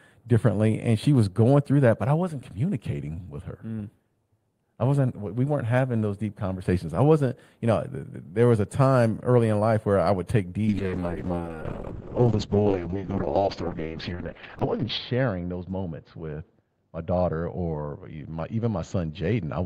differently. And she was going through that, but I wasn't communicating with her. Mm. I wasn't, we weren't having those deep conversations. I wasn't, you know, there was a time early in life where I would take DJ, my, my oldest boy, and we go to all star games here and there. I wasn't sharing those moments with my daughter or my, even my son Jaden. I